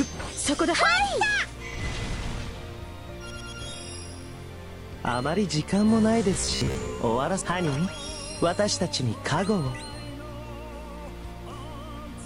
あまり時間もないですし、終わらせ。ハニー、私たちに加護を。